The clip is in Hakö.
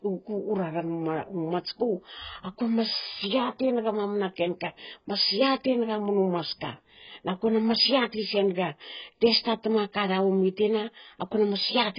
rarangu matsku. akue mas yatienaga mamani ken ka mas yatie naga munu maska. Nakue mas yati senaga te sta ma kata omi tina akuena mas